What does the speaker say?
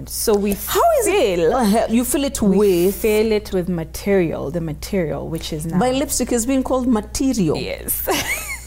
So we How is fill, it? Uh, you fill it with? fill it with material, the material, which is now. My lipstick is being called material. Yes.